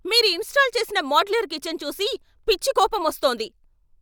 మీరు ఇన్స్టాల్ చేసిన modular kitchen చూసి పిచ్చి కోపం వస్తోంది.